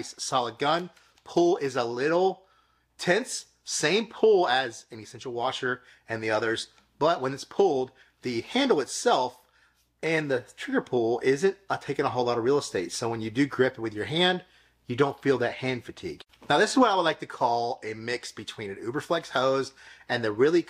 solid gun. Pull is a little tense, same pull as an Essential Washer and the others, but when it's pulled, the handle itself and the trigger pull isn't taking a whole lot of real estate. So when you do grip it with your hand, you don't feel that hand fatigue. Now this is what I would like to call a mix between an Uberflex hose and the really